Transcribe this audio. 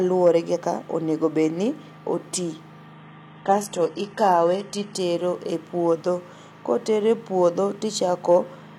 kaluore gi kaka onegobedni otii kasto ikawe titero e puodho. Kotere puodho tichako